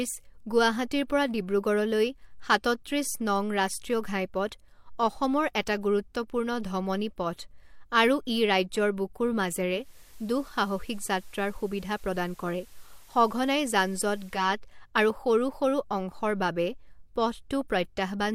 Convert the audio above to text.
সাতত্ৰিছ গুৱাহাটীৰ পৰা ডিব্ৰুগড়লৈ সাতত্ৰিছ নং ৰাষ্টীয় ঘাইপথ অসমৰ এটা গুৰুত্বপূৰ্ণ ধমনী পথ আৰু ই ৰাজ্যৰ বুকুৰ মাজেৰে দুঃসাহসিক যাত্ৰাৰ সুবিধা প্ৰদান কৰে সঘনাই যান যঁট গাঁত আৰু সৰু সৰু অংশৰ বাবে পথটো প্ৰত্যাহ্বানজনক